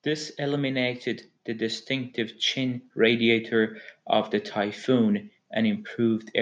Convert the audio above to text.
This eliminated the distinctive "chin" radiator of the Typhoon and improved